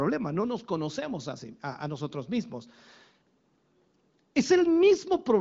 problema, no nos conocemos a, a, a nosotros mismos. Es el mismo